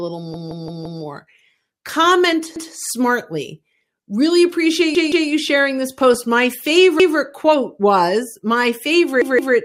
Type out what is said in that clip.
little more. Comment smartly. Really appreciate you sharing this post. My favorite quote was, my favorite